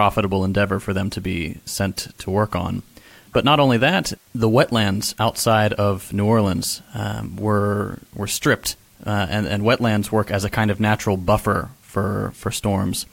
profitable endeavor for them to be sent to work on. But not only that, the wetlands outside of New Orleans um, were were stripped uh, and, and wetlands work as a kind of natural buffer for for storms.